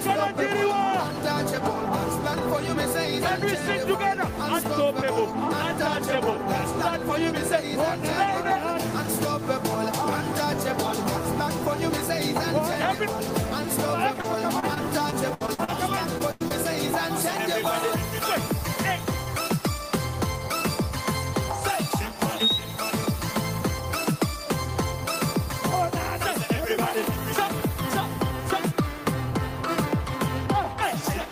we sing together, unstoppable, untouchable. Stand for you, we say,